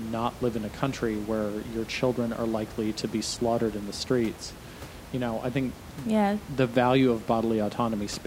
not live in a country where your children are likely to be slaughtered in the streets you know i think yeah the value of bodily autonomy speaks